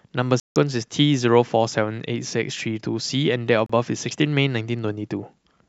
number sequence is T zero four seven eight six three two C and date of birth is sixteen May nineteen twenty two